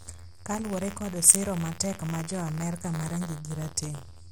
kaluwore kod siro matek ma jo Amerka ma rangigi rateng'.